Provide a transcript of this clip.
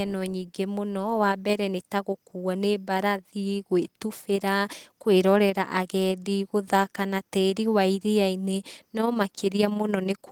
ikeno nyingĩ mũno. Wa mbere nĩ ta gũkuo nĩ mbarathi, gwĩtubĩra, kwĩrorera agendi, gũthaka na tĩri wa iria-inĩ, no makĩria mũno nĩ